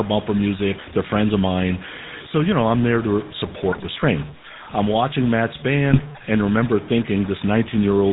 bumper music, they're friends of mine. So, you know, I'm there to support Restrained. I'm watching Matt's band and remember thinking this 19 year old